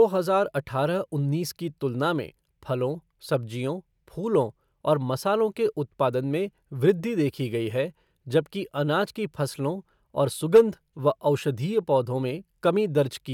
हजार अठारह उन्नीस की तुलना में फलों, सब्जियों, फूलों और मसालों के उत्पादन में वृद्धि देखी गई है, जबकि अनाज की फसलों और सुगंध व औषधीय पौधों में कमी दर्ज की